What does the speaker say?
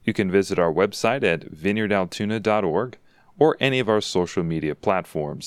you can visit our website at vineyardaltoona.org or any of our social media platforms